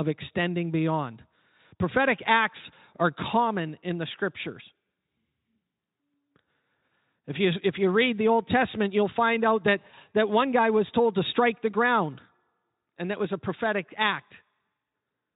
of extending beyond. Prophetic acts are common in the scriptures. If you, if you read the Old Testament, you'll find out that, that one guy was told to strike the ground and that was a prophetic act.